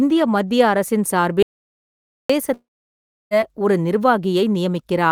இந்திய மத்திய அரசின் சார்பில் பிரதேசத்தை ஒரு நிர்வாகியை நியமிக்கிறார்.